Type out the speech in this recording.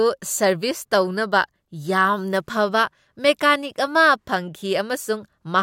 service ꯇꯧꯅꯕ ꯌꯥꯝꯅ ꯐꯕ ꯃꯦꯀꯥꯅꯤꯛ ꯑꯃ ꯐꯪꯈꯤ ꯑꯃꯁꯨꯡ